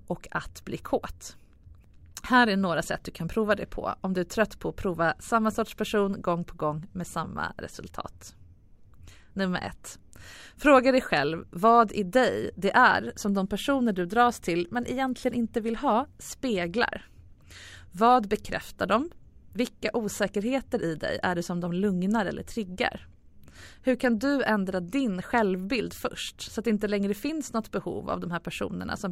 och att bli kåt. Här är några sätt du kan prova det på om du är trött på att prova samma sorts person gång på gång med samma resultat. Nummer ett. Fråga dig själv vad i dig det är som de personer du dras till men egentligen inte vill ha speglar. Vad bekräftar de? Vilka osäkerheter i dig är det som de lugnar eller triggar? Hur kan du ändra din självbild först så att det inte längre finns något behov av de här personerna som